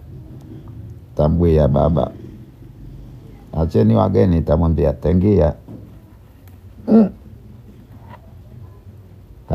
tabwia baba wacheni wageni namwambia